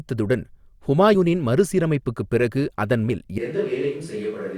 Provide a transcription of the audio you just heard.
அழித்ததுடன் ஹுமாயூனின் மறுசீரமைப்புக்குப் பிறகு அதன் மேல் எந்த வேலையும் செய்யப்படவில்லை.